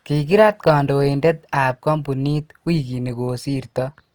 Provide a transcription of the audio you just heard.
kikirat kandoiteb ab kampunit wikini kosirto